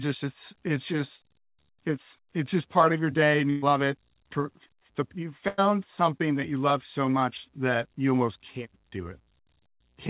just it's it's just it's it's just part of your day and you love it? You found something that you love so much that you almost can't do it, can't